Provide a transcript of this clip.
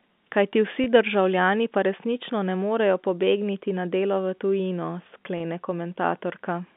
Kajti vsi državljani pa resnično ne morejo pobegniti na delo v tujino, sklene komentatorka.